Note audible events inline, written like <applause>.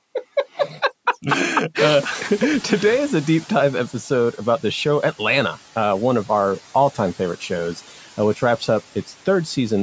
<laughs> uh, today is a deep dive episode about the show Atlanta, uh, one of our all time favorite shows, uh, which wraps up its third season